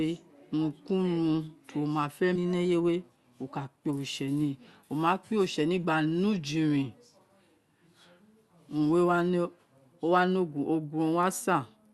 urun ki urun, ti ama fe ni ne ye we wo ka kpe oritse ni wo ma kpe oritse ni gba ne ujirin urun we wa ne ogun ogun ra wa san,